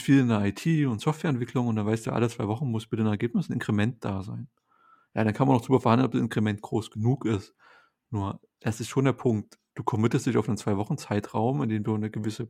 viel in der IT und Softwareentwicklung und dann weißt du, alle zwei Wochen muss bitte ein Ergebnis, ein Inkrement da sein. Ja, dann kann man auch darüber verhandeln, ob das Inkrement groß genug ist. Nur, das ist schon der Punkt. Du committest dich auf einen zwei Wochen Zeitraum, in dem du eine gewisse